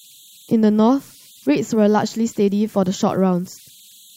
in the north rates were largely steady for the short rounds